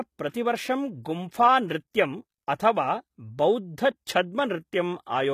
प्रतिवर्षं गुम्फानृत्यम् अथवा बौद्धछद्मनृत्यम्